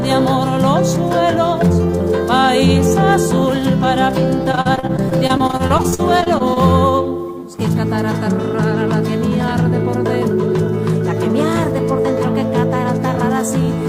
de amor los suelos, país azul para pintar de amor los suelos, que catarata rara la que